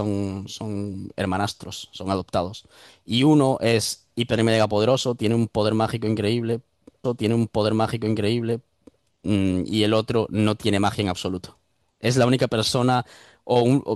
son, son hermanastros, son adoptados. Y uno es hiper y mega poderoso, tiene un poder mágico increíble, mm, y el otro no tiene magia en absoluto. Es la única persona, o, un- o